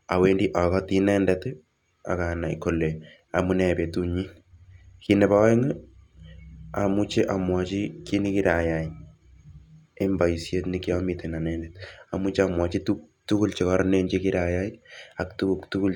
awendi akoti inendet akanai kole amunee betunyin, kit nepo aeng amuchi amwochi kit nekirayai en boisiet nekiamiten anendet amuche amwochi tugul chekororonen chekiraiyai ak tukuk tugul